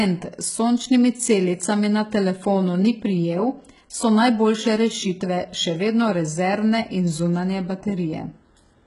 s sončnimi celicami na telefonu ni prijel, so najboljše rešitve še vedno rezervne in zunanje baterije.